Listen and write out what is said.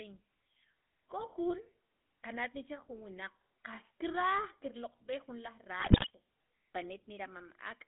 reen k'o jun qana't ne chiran jun wunaq qas kiraj kirloq'b'ej jun laj raak' pana't nera' laj mam ak',